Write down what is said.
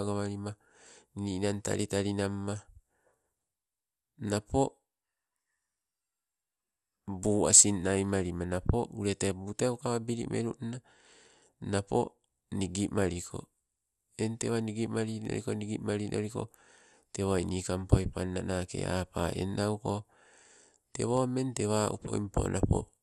gamalima ninang tantalinamma. Napo buu asing naimalima tee buu tee ukawabili melunna, napo nigimaliko, eng tewa nigimalilinoliko, nigimalilinoliko tewoi nikampoi pannanake apa eng nanko, tewo mpo tewa upoi mpo napo